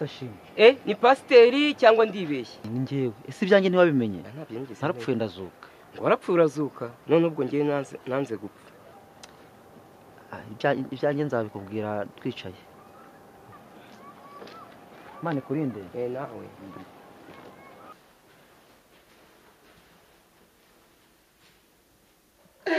Eh? ni pasiteri cyangwa ndibeshye ni ngewe ese eh, ibyanjye ntiwabimenye narapfuye ndazuka ngo warapfuye urazuka none ubwo ngewe nanze gupfa ah, ibyanjye nzabikubwira twicaye mane kurinde nawe